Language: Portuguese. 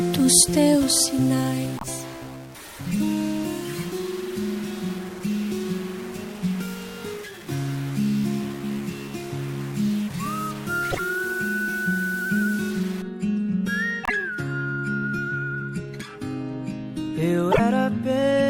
os teus sinais.